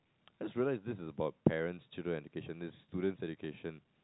just realise this is about parents' children education this is students' education